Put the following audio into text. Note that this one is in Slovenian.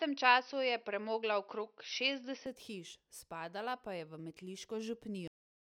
času je premogla okrog šestdeset hiš, spadala pa je v metliško župnijo.